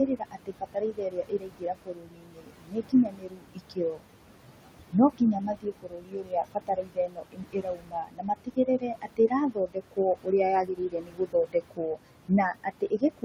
atĩ bataraitha ĩrĩa ĩraingĩra bũrũrinĩ atĩ nĩnginyanĩru ikĩro no nginya mathie bũrũrinĩ ũrĩa bataraitha ĩno ĩrauma matigĩrĩre atĩ nĩĩrathondekwo ũrĩa nyagĩrĩire nĩ gũthokekwo na atĩ ĩgĩkuo